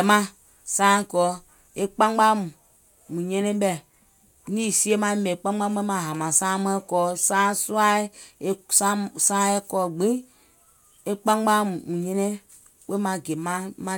dɛɛmàŋ saàŋ kɔɔ, e kpamgbaà mùŋ nyɛnɛŋ ɓɛ̀, kpamgbaà. Nìì sie maŋ ɓèmè kpamgba mɔɛ̀ŋ kɔɔ, saaŋ suaì, e saìŋ kɔɔ gbìŋ, e kpamgbaà mùŋ nyɛnɛŋ wèè maaŋ gè manɛ̀ŋ